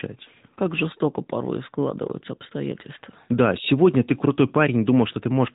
Как жестоко порой складываются обстоятельства. Да, сегодня ты крутой парень, думал, что ты можешь